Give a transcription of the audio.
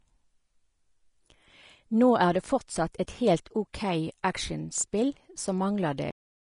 Nå er det fortsatt et helt ok actionspill, som mangler det